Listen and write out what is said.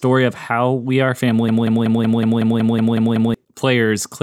story of how We Are Family players